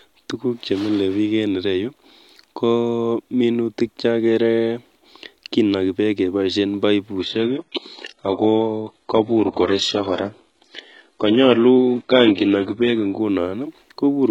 Tuguk chemile biik en yu ko minutik cheagere kinagi peek keboisie paipusiek ako kabur koresio kora, konyolu kanginagi peek nguno kogur